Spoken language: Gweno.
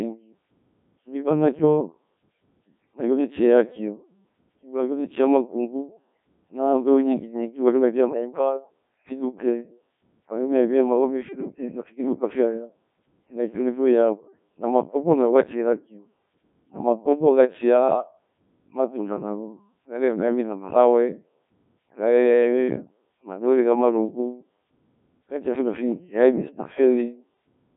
fingi. Kibiba nakyio, naio kichiya na kiyo. Kibiba yokichiya makungu na mbeu nyingine ngiweirima ivia maema, fiduke kwa irima ivia maghobe fiduke na fikiduka vyaya. Henaicho nifuiyakwe, na mapopo nagwachirakwio na mapopo ghachia matunda napho. yarimeemwi mizambarawe, ghaee madori ghamarugu, enchia findo fingi yaani mistafeli,